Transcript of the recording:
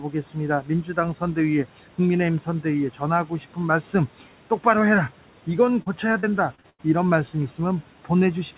모아보겠습니다. 민주당 선대위에, 국민의힘 선대위에 전하고 싶은 말씀 똑바로 해라. 이건 고쳐야 된다. 이런 말씀 있으면 보내주십시오.